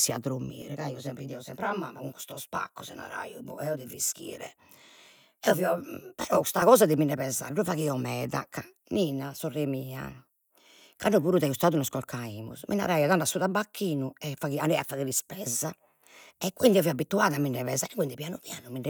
a drommire ca eo 'idio sempre a mamma cun custos paccos, e naraio, boh eo devo ischire, eo fio, però custa cosa de minde pesare lu faghio meda ca Nina, sorre mia, cando puru dai 'ustadu nos corcaimus mi naraiat, anda a su tabacchinu e andaio a fagher ispesa, e quindi eo fio abituada a minde pesare e quindi pianu pianu minde